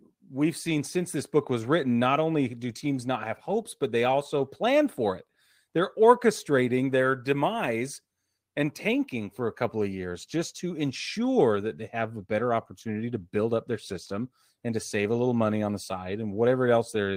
we've seen since this book was written, not only do teams not have hopes, but they also plan for it. They're orchestrating their demise and tanking for a couple of years just to ensure that they have a better opportunity to build up their system and to save a little money on the side and whatever else there